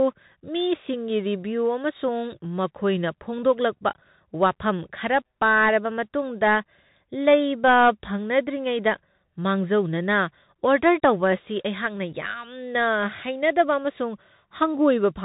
ꯃꯤꯁꯤꯡꯒꯤ ꯔꯤꯕꯤꯌꯨ ꯑꯃꯁꯨꯡ ꯃꯈꯣꯏꯅ ꯐꯣꯛꯗꯣꯛꯂꯛꯄ ꯋꯥꯐꯝ ꯈꯔ ꯄꯥꯔꯕ ꯃꯇꯨꯡꯗ ꯂꯩꯕ ꯐꯪꯅꯗ꯭ꯔꯤꯉꯩꯗ ꯃꯥꯡꯖꯧꯅꯅ ꯑꯣꯔꯗꯔ ꯇꯧꯕ ꯑꯁꯤ ꯑꯩꯍꯥꯛꯅ ꯌꯥꯝꯅ ꯍꯩꯅꯗꯕ ꯑꯃꯁꯨꯡ ꯍꯪꯒꯣꯏꯕ